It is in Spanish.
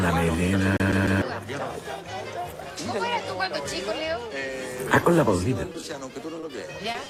la melena. ¿Cómo eras tú cuando chico, Leo? ah, con la el Luciano, aunque tú no lo creas.